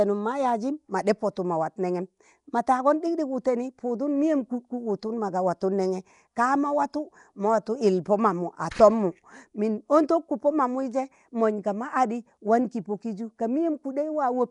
ma yaazim moɗe potu ma wat nengem ma tạagon dik- dik wuteni puudun miyem kuku wutum magu waton nenge kaa ma watu ma watu yil po mamu a tommu min ondanku po mamuje monj ga ma adi wan ki poki ju, ka miyem kuɗei waa wupi